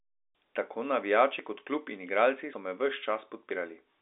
Tako navijači kot klub in igralci so me ves čas podpirali.